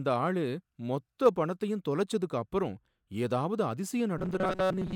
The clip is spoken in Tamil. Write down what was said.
அந்த ஆளு மொத்த பணத்தையும் தொலைச்சதுக்கு அப்பறம் ஏதாவது அதிசயம் நடந்துராதான்னு